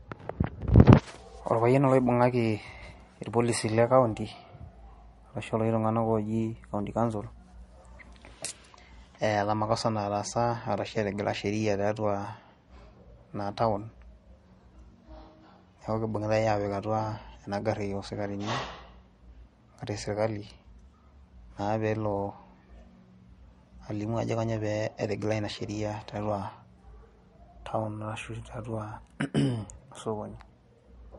Orpayian ele oibung'aki irpolisi le ]county ashu ilosh tung'anak ooji county council eeta makosa nataasa ashu etigila sheria tiatua ina town, neeku kibung'itai aapik atua ena garri oosikarini engarri esirkali naa pee elo alimu ajo kainyioo pee etigila ina sheria tiatua town naa ashu tiatua osokoni.